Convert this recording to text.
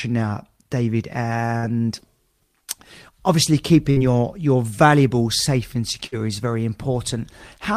now, David. And obviously keeping your your valuable safe and secure is very important how